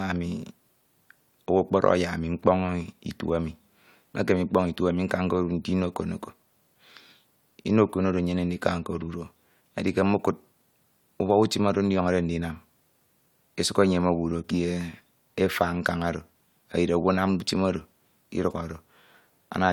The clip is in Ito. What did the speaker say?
owu okpọdọkhọ yok ami akpọñ itu emi mmekeme ndikpon itu emi nka. nkedu nte inokon ko. nte inokon oro nyemde ndika nkadu do edi ke mmekud ubọk utim oro ndiọñode ndinam esuk eyem owu do nke efak nakn oro. edide own anamde utim oro idukho do. Ana